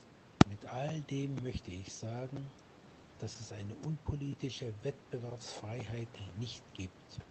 Mit all dem möchte ich sagen, dass es eine unpolitische Wettbewerbsfreiheit nicht gibt.